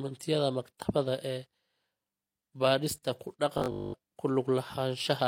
dukumentiyada maktabadda ee baadhista ku dhaqanka ku lug lahaanshaha